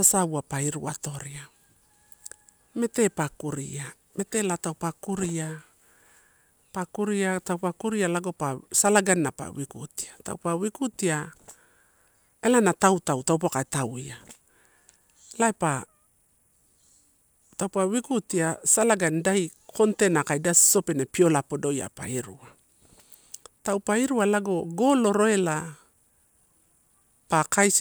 sasau pa iru atoria. Mete pa kuria, metela taupe kuria, pa kuria taupe kuria laggo pa salaganina a wikutia, taupe wikutia, ela na tautau, taupauwa pa tauia. Elaipa, taupe wikutia, salagani idai container aka idai sosopene piola podoia pa inia. Taupa irua lago go lo roila pa kaisidia